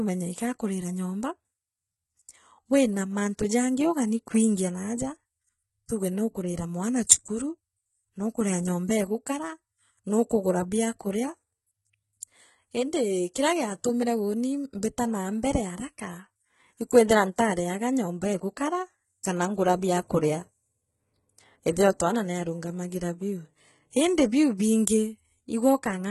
ukumenya gigakuriira nyomba wina mantu jangi ugani kuingia naaja tuuge nuukurira mwana chukuru nuukuria nyombeegu kara nuukugure bia kuria indi kiria giatumire uuni mbila naa mbele araka ikwithira ntariaga nyoumbee gukana kana ngura bia kuria iitheotwana naarungamagira biu indi biu bingi igwe